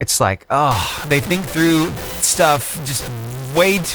It's like, oh, they think through stuff just way too